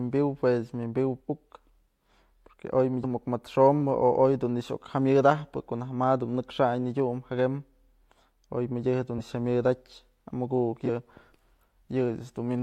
wi'inpywëp jue ëch wi'inpywëp uk porque oy mëdyëk muk mëtxombë o oy dun nëkx iuk jamyëd ajpë konaj ma dun nëkxan nadyum jëkëm oy mëdyëjk dun nëkx jyamyëdatyë amukuk yë, yë ëch dun